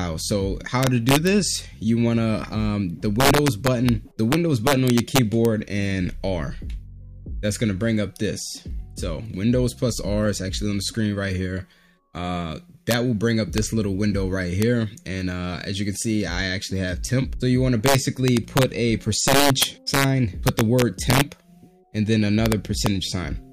So how to do this, you want to um, the Windows button, the Windows button on your keyboard and R. That's going to bring up this. So Windows plus R is actually on the screen right here. Uh, that will bring up this little window right here. And uh, as you can see, I actually have temp. So you want to basically put a percentage sign, put the word temp, and then another percentage sign.